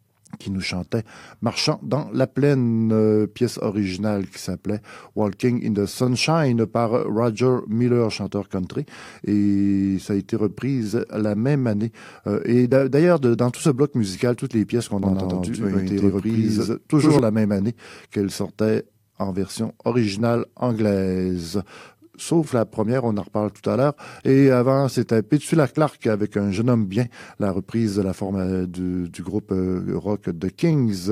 qui nous chantait Marchant dans la pleine euh, pièce originale qui s'appelait Walking in the Sunshine par Roger Miller, chanteur country. Et ça a été reprise la même année. Euh, et d'ailleurs, dans tout ce bloc musical, toutes les pièces qu'on a entendues ont été reprises toujours la même année qu'elles sortaient en version originale anglaise sauf la première, on en reparle tout à l'heure. Et avant, c'était Petula Clark avec Un jeune homme bien, la reprise de la forme euh, du, groupe euh, rock The Kings,